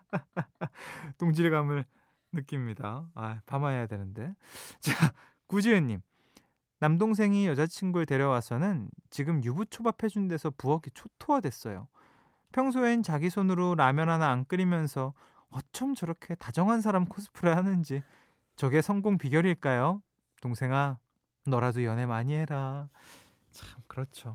동질감을 느낍니다. 아, 밤아야 되는데. 자, 구지은님. 남동생이 여자친구를 데려와서는 지금 유부초밥 해준 데서 부엌이 초토화됐어요. 평소엔 자기 손으로 라면 하나 안 끓이면서 어쩜 저렇게 다정한 사람 코스프레 하는지 저게 성공 비결일까요? 동생아, 너라도 연애 많이 해라. 참, 그렇죠.